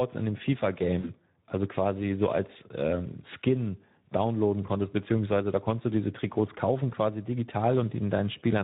in dem FIFA-Game, also quasi so als ähm, Skin downloaden konntest, beziehungsweise da konntest du diese Trikots kaufen, quasi digital und in deinen Spielern